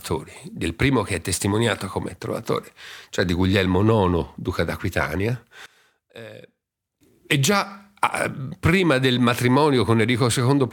trovatori, del primo che è testimoniato come trovatore, cioè di Guglielmo IX, duca d'Aquitania, eh, e già a, ah, prima del matrimonio con Enrico II